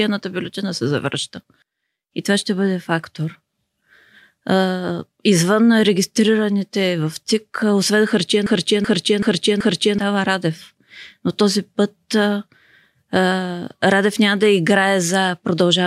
хартияната бюлетина се завръща. И това ще бъде фактор. А, извън регистрираните в ЦИК, освен хартияната остава Радев. Но този път а, а, Радев няма да играе за продължаваме